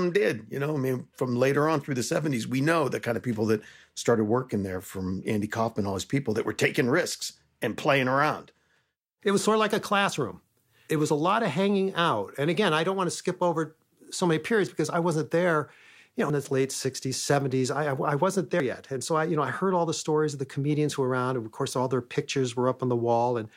them did. You know, I mean, from later on through the '70s, we know the kind of people that started working there, from Andy Kaufman, all his people that were taking risks and playing around. It was sort of like a classroom it was a lot of hanging out. And again, I don't want to skip over so many periods because I wasn't there, you know, the late 60s, 70s. I, I, wasn't there yet. And so I, you know, I heard all the stories of the comedians who were around. And of course, all their pictures were up on the wall. And